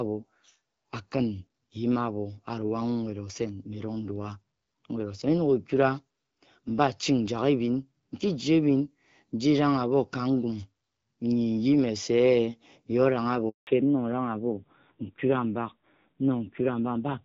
mbi-abho, akin eyim abho arua nwet-oseng. Mme erong nrua nwet oseng. Enog ekura mbaching njag ebhin, nkiji ebhin nji rang abho ka ngum nyi nyi mese-e nyi orang akho. Nnog nrang abho, nkura mbak, nnog nkura mbak, mba-kep